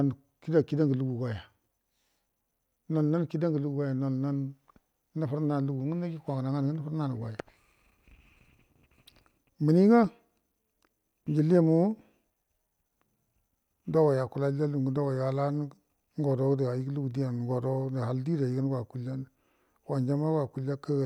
nan kidangulungu de goya nol nan kidanu kuguna naganu nufur nna lugu goya munigu njiliyamuma dogoi akulalya lugu dogoiga al angudo haldigudu aigango akulje wanjamma go ajulja kagallugo